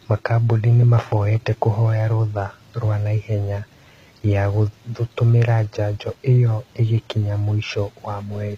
Makambuni nĩmabangĩte kũhoya rũtha rwa naihenya ya gũtũmĩra njanjo ĩyo ĩgĩkinya mũico wa mweri